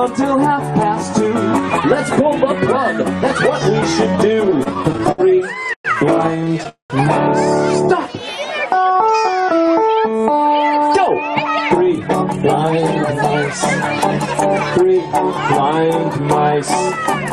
on till half past two. Let's pull the plug, that's what we should do. three blind mice. Stop! Go! Three blind mice. Three blind mice.